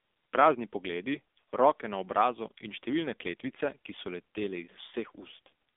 Prazni pogledi, roke na obrazu in številne kletvice, ki so letele iz vseh ust ...